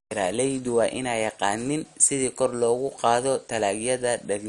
Beeraleydu waa inay yaqaaniin sida kor loogu qaado tayada